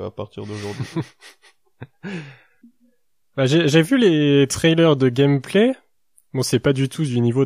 à partir d'aujourd'hui. bah, J'ai vu les trailers de gameplay Bon, c'est pas du tout du niveau